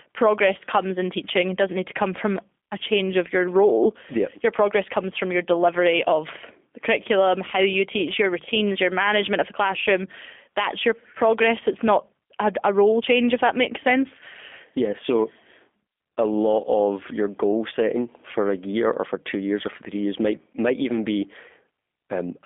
progress comes in teaching it doesn't need to come from a change of your role. Your progress comes from your delivery of the curriculum, how you teach, your routines, your management of the classroom. That's your progress. It's not a, a role change, if that makes sense. Yeah. So a lot of your goal setting for a year or for two years or for three years might might even be um,